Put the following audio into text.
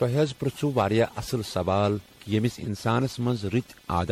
تۄہہِ حظ پرژھوُ واریاہ اصٕل سوال کہِ ییٚمِس انسانس منٛز رٕتۍ عادات